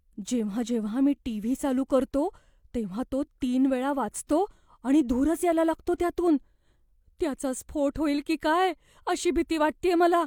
जेव्हा जेव्हा मी टीव्ही चालू करतो, तेव्हा तो तीन वेळा वाजतो आणि धूरच यायला लागतो त्यातून. त्याचा स्फोट होईल की काय अशी भीती वाटतेय मला.